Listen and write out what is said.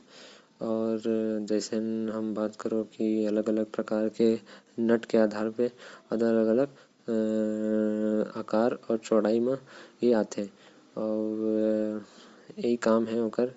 आऊ अगर बात करो नाट के त अलग अलग प्रकार के नाट के आधार पर। अलग अलग प्रकार के आऊ अकार के भी